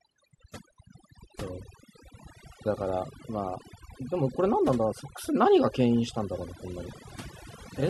そう。だから、まあ、でもこれ何なんだろうな、ソックス何が牽引したんだろうな、こんなに。